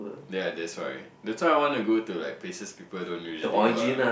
yea that's right that's why I want to go to like places people don't usually go ah